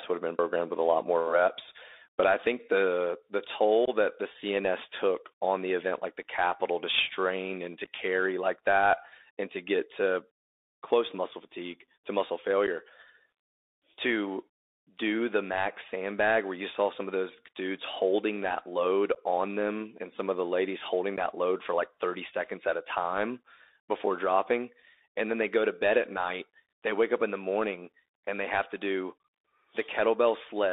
would have been programmed with a lot more reps. But I think the the toll that the CNS took on the event, like the capital, to strain and to carry like that, and to get to close muscle fatigue to muscle failure, to do the max sandbag where you saw some of those dudes holding that load on them and some of the ladies holding that load for like 30 seconds at a time before dropping and then they go to bed at night they wake up in the morning and they have to do the kettlebell sled,